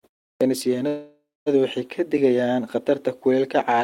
Saynis yahanadu waxay ka digayaan khatarta kulaylka